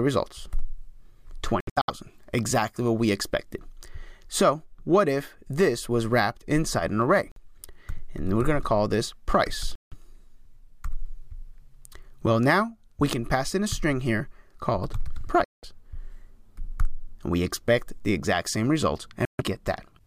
results. 20,000, exactly what we expected. So what if this was wrapped inside an array? And we're going to call this price. Well now we can pass in a string here called price. And we expect the exact same result, and get that.